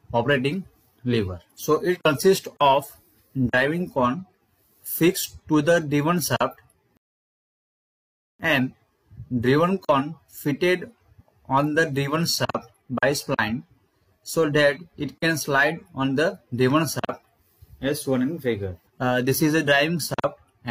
operating lever. So it consists of driving cone fixed to the driven shaft and driven cone fitted on the driven shaft by spline so that it can slide on the driven shaft as shown in figure. Uh, this is the driving shaft